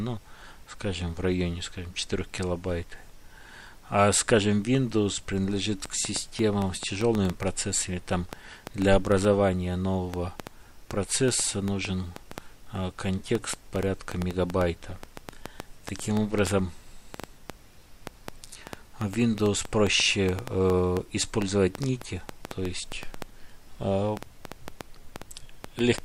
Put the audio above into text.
ну, скажем, в районе, скажем, 4 килобайт. А, скажем, Windows принадлежит к системам с тяжелыми процессами. Там для образования нового процесса нужен э, контекст порядка мегабайта. Таким образом, а Windows проще э, использовать нити, то есть э,